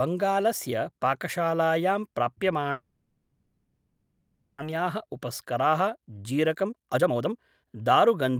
बङ्गालस्य पाकशालायां प्राप्यमाणाः उपस्कराः जीरकं, अजमोदं, दारुगन्धपत्रं,